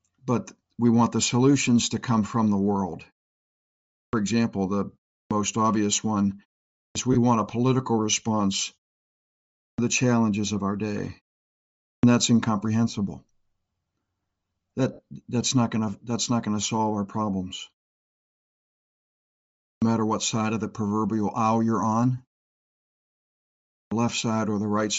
but we want the solutions to come from the world. For example, the, the most obvious one is we want a political response the challenges of our day, and that's incomprehensible. That, that's not gonna that's not gonna solve our problems. matter what side of the proverbial owl you're on, left side or the right